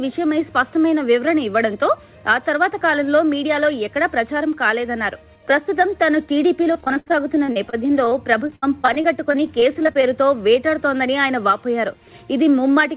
విషయమై స్పష్టమైన వివరణ ఇవ్వడంతో ఆ తర్వాత కాలంలో మీడియాలో ఎక్కడా ప్రచారం కాలేదన్నారు ప్రస్తుతం తను టీడీపీలో కొనసాగుతున్న నేపథ్యంలో ప్రభుత్వం పనిగట్టుకుని కేసుల పేరుతో వేటాడుతోందని ఆయన వాపోయారు ఇది ముమ్మాటికి